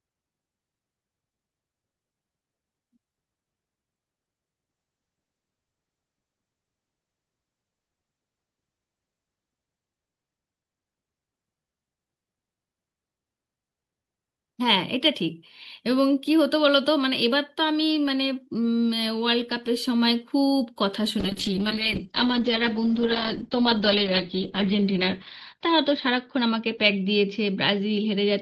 হ্যাঁ এটা ঠিক এবং কি হতো বলতো মানে এবার তো আমি মানে ওয়ার্ল্ড কাপের সময় খুব কথা শুনেছি মানে আমার যারা বন্ধুরা তোমার দলের আর কি আর্জেন্টিনার তারা তো সারাক্ষণ আমাকে প্যাক দিয়েছে ব্রাজিল হেরে